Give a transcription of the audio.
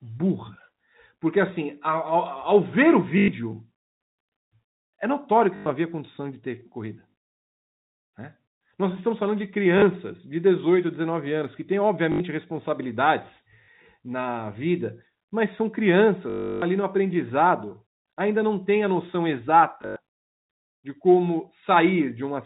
burra? Porque assim, ao, ao ver o vídeo, é notório que havia condição de ter corrida. Nós estamos falando de crianças de 18, 19 anos, que têm, obviamente, responsabilidades na vida, mas são crianças, ali no aprendizado, ainda não têm a noção exata de como sair de um